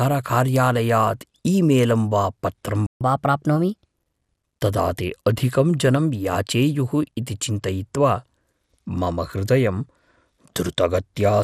आयकरकार्यालयात् email वा पत्रं वा प्राप्नोमि, तदा ते अधिकं धनं याचेयुः इति चिन्तयित्वा मम हृदयं द्रुतगत्या